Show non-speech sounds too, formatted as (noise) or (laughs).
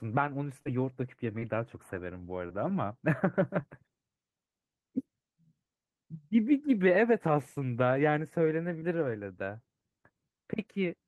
Ben onun üstüne yoğurt döküp yemeyi daha çok severim bu arada ama. (laughs) Gibi gibi evet aslında yani söylenebilir öyle de. Peki